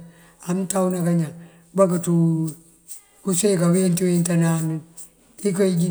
amëntawëna kañan, bakëtú use kawent weentanani iko ijínal